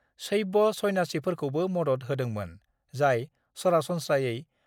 शैब सन्यासिफोरखौबो मदद होदोंमोन, जाय सरासनस्रायै